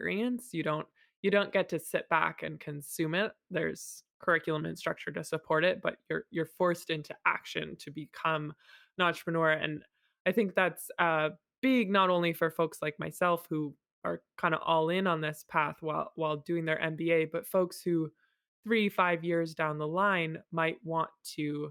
experience. You don't you don't get to sit back and consume it. There's curriculum and structure to support it, but you're you're forced into action to become an entrepreneur. And I think that's uh, big not only for folks like myself who are kind of all in on this path while while doing their MBA, but folks who three five years down the line might want to